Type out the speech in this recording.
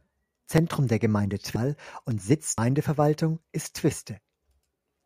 Zentrum der Gemeinde Twistetal und Sitz Gemeindeverwaltung ist Twiste.